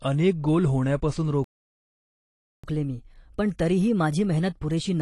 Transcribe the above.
अनेक गोल होण्यापासून रोखले मी, पण तरीही माझी मेहनत पुरेशी